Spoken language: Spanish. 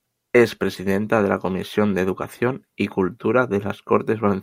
Es presidenta de la Comisión de Educación y Cultura de las Cortes